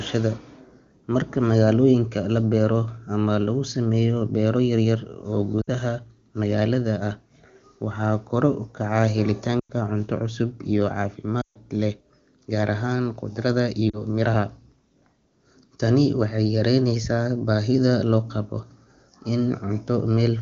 bulshada. Marka magaalooyinka la beero ama lagu sameeyo beero yaryar oo gudaha magaalada ah, waxaa kor u kaca helitaanka cunto cusub oo caafimaad leh, gaar ahaan khudradda iyo miraha. Tani waxay yaraynaysaa baahida loo qabo in cunto meel